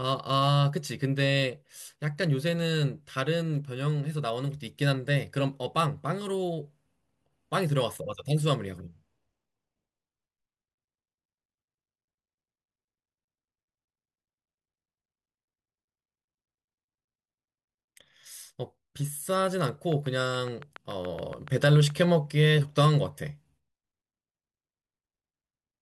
아, 아, 그치. 근데 약간 요새는 다른 변형해서 나오는 것도 있긴 한데, 그럼, 어, 빵. 빵으로, 빵이 들어갔어. 맞아. 탄수화물이야, 그럼. 어, 비싸진 않고, 그냥, 어, 배달로 시켜 먹기에 적당한 것 같아.